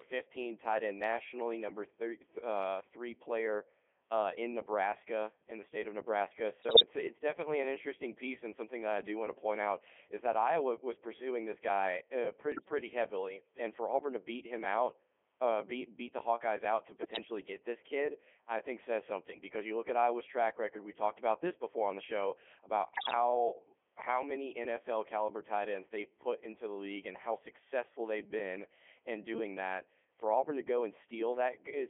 fifteen tight end nationally. Number three uh, three player uh, in Nebraska, in the state of Nebraska. So it's it's definitely an interesting piece, and something that I do want to point out is that Iowa was pursuing this guy uh, pretty pretty heavily, and for Auburn to beat him out. Uh, beat beat the Hawkeyes out to potentially get this kid, I think says something because you look at Iowa's track record. We talked about this before on the show about how how many NFL caliber tight ends they put into the league and how successful they've been in doing that for Auburn to go and steal that